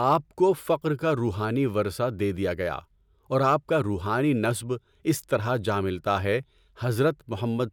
آپ کو فقر کا روحانی ورثہ دے دیا گیا اور آپ کا روحانی نسب اس طرح جا ملتا ہے حضرت محمد